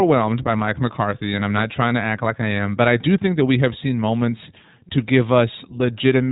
overwhelmed by Mike McCarthy, and I'm not trying to act like I am, but I do think that we have seen moments to give us legitimate